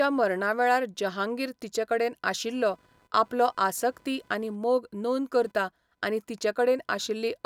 मरणा वेळार जहांगीर तिचे कडेन आशिल्लो आपलो आसक्ति आनी मोग नोंद करता आनी तिचे कडेन आशिल्ली